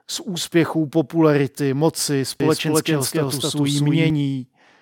z úspěchů, popularity, moci, společenského statusu, jmění,